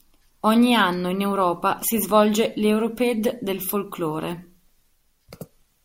Ogni anno in Europa si svolge l"'Europeade del Folclore".